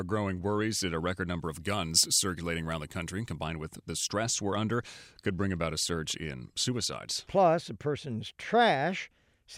growing worries that a record number of guns circulating around the country, combined with the stress we're under, could bring about a surge in suicides. Plus, a person's trash